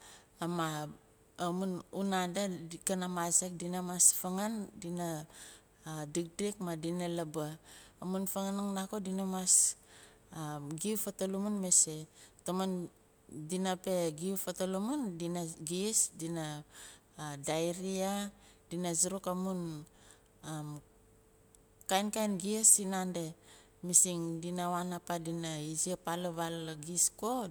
dina mas fangan dikdik madina laaba. Amun fanganang nako dina mas giu fatelemin mase tamon dina suruk amun. kainkain gis sinando mising dina wanaa paah dina izi apaah la vaal a gis ko